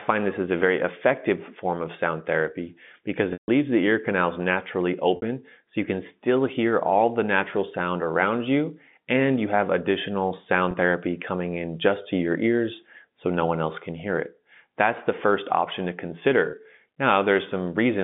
find this is a very effective form of sound therapy because leaves the ear canals naturally open so you can still hear all the natural sound around you and you have additional sound therapy coming in just to your ears so no one else can hear it. That's the first option to consider. Now, there's some reasons